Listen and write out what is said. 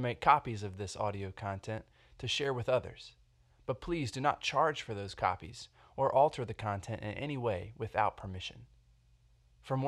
make copies of this audio content to share with others. But please do not charge for those copies or alter the content in any way without permission. For more